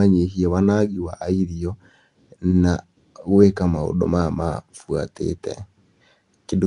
manyihie wanangi wa irio na gwĩka maũndũ maya mabuatĩte. Kĩndũ